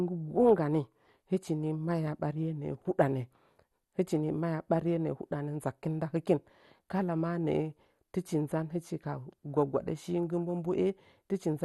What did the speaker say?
nggi gongga nii, hɨchini maya ɓariye nə’ə hudanə, hɨchi nii maya ɓariyeŋə’ə hudanə nzakin nda hɨkin, kala ma nə’ə tɨchi nzan hɨchi ka gwaguladəshi nggi mbobo’e tɨchi nzan